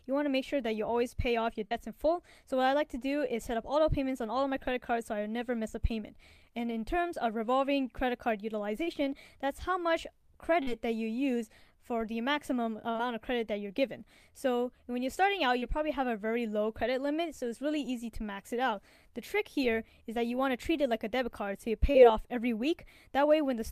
You want to make sure that you always pay off your debts in full. So what I like to do is set up auto payments on all of my credit cards so I never miss a payment. And in terms of revolving credit card utilization, that's how much credit that you use for the maximum amount of credit that you're given. So when you're starting out, you probably have a very low credit limit, so it's really easy to max it out. The trick here is that you want to treat it like a debit card, so you pay it off every week. That way, when the